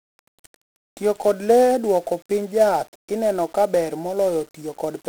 tiyo kod le eduoko piny jaath ineno kaaber moloyo tiyo kod